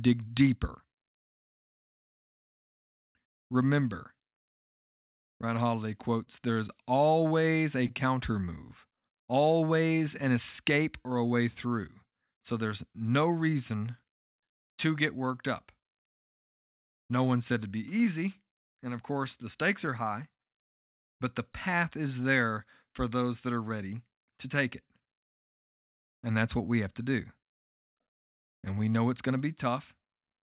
dig deeper. Remember, Ryan Holiday quotes, there is always a counter move, always an escape or a way through. So there's no reason to get worked up. No one said it'd be easy, and of course, the stakes are high, but the path is there for those that are ready to take it. And that's what we have to do. And we know it's going to be tough,